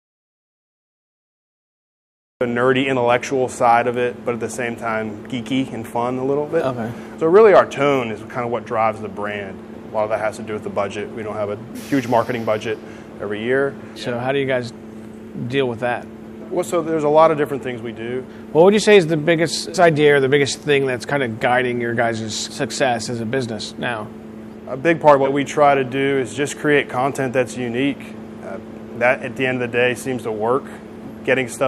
of nerdy intellectual side of it, but at the same time geeky and fun a little bit. Okay. So really our tone is kind of what drives the brand. A lot of that has to do with the budget. We don't have a huge marketing budget every year. So how do you guys deal with that? Well, so there's a lot of different things we do. What would you say is the biggest idea or the biggest thing that's kind of guiding your guys' success as a business now? a big part of what we try to do is just create content that's unique. Uh, that, at the end of the day, seems to work. Getting stuff